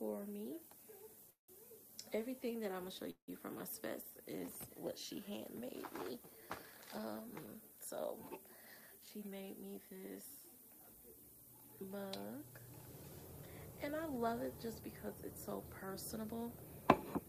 for me. Everything that I'm going to show you from my spes is what she handmade me. Um, so she made me this mug. And I love it just because it's so personable.